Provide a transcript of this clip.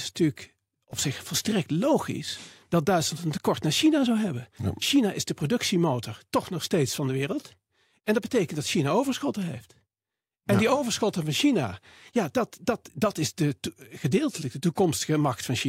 het natuurlijk op zich volstrekt logisch dat Duitsland een tekort naar China zou hebben. China is de productiemotor toch nog steeds van de wereld. En dat betekent dat China overschotten heeft. En die overschotten van China, ja, dat, dat, dat is de gedeeltelijk de toekomstige macht van